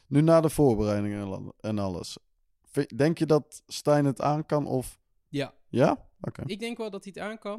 Nu na de voorbereidingen en alles. Denk je dat Stijn het aan kan? Of... Ja. Ja? Oké. Ik denk wel dat hij het aan kan.